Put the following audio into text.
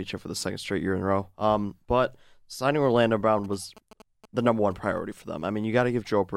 for the second straight year in a row. Um, but signing Orlando Brown was the number one priority for them. I mean, you got to give Joe